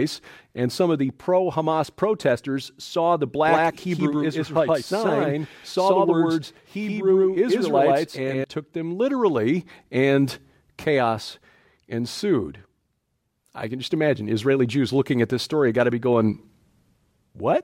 and some of the pro Hamas protesters saw the black Hebrew Israelite sign, saw the words Hebrew Israelites, and took them literally, and chaos ensued. I can just imagine Israeli Jews looking at this story got to be going, what?